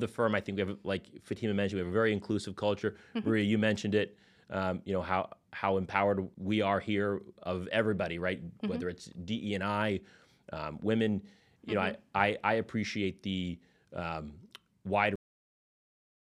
the firm. I think we have like Fatima mentioned, we have a very inclusive culture. Mm-hmm. Maria, you mentioned it um, you know how how empowered we are here of everybody, right? Mm-hmm. Whether it's DE and I, um, women, you mm-hmm. know, I, I, I appreciate the um, wide that